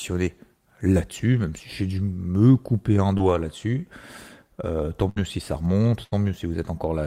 positionné là-dessus, même si j'ai dû me couper un doigt là-dessus. Euh, tant mieux si ça remonte, tant mieux si vous êtes encore là à